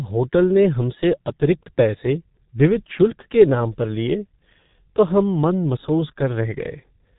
Hotel ने हमसे अतिरिक्त पैसे विविध शुल्क के नाम पर लिए, तो हम मन मसोस कर रह गए।